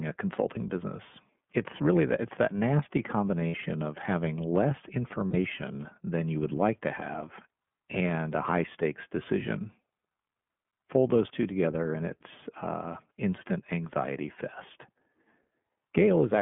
a consulting business. It's really that it's that nasty combination of having less information than you would like to have and a high stakes decision. Fold those two together, and it's uh, instant anxiety fest. Gale is